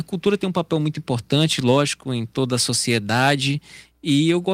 cultura tem um papel muito importante, lógico, em toda a sociedade. E eu